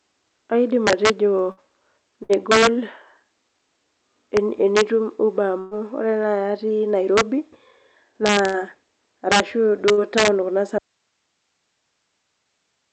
Aidim atejo megol enitum uber amu ore nai atii Nairobi, naa arashu duo taon kuna nai